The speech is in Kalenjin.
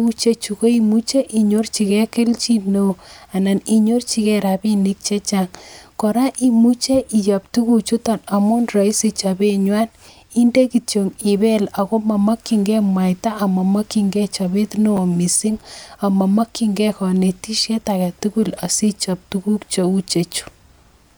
ichechu imuche inyorchigei kelchin neo anan inyorchigei rabishek. Kora imuche iyoo tuguchuton amun roisi chobenywan indee kityok ibel, ako momokyingei mwaita ama momokyingei chobet neo missing ak momokyingei konetishiet agetugul asichop tuguuk cheuchutok